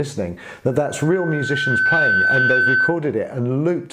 listening that that's real musicians playing, and they've recorded it and looped